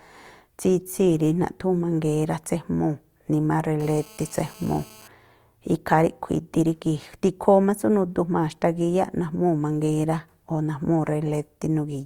tsítsíi̱ rí naꞌthúún mangérá, tséjmúu̱, nimá relétí tséjmúu̱. Ikhaa ríꞌkhui̱ idi rí gii̱. Tikhuun má tsú nudu jma̱a xtagíyáꞌ najmúu̱ mangérá, o̱ najmúu̱ relétí